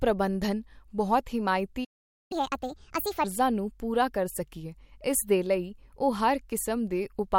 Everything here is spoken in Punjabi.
ਪ੍ਰਬੰਧਨ ਬਹੁਤ ਹਿਮਾਇਤੀ ਹੈ ਅਤੇ ਅਸੀਂ ਫਰਜ਼ਾਂ ਨੂੰ ਪੂਰਾ ਕਰ ਸਕੀਏ, ਇਸ ਦੇ ਲਈ ਉਹ ਹਰ ਕਿਸਮ ਦੇ ਉਪਾਅ